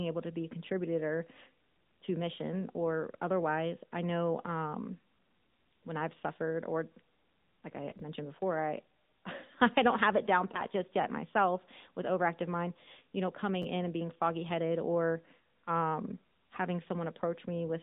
able to be a contributor to mission or otherwise. I know um, when I've suffered or like I mentioned before, I I don't have it down pat just yet myself with overactive mind, you know, coming in and being foggy headed or um, having someone approach me with